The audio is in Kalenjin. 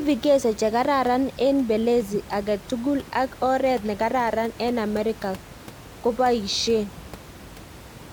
vigezo chekaran en pelezi agetigul, ak oret ne karan en amerika kopaishen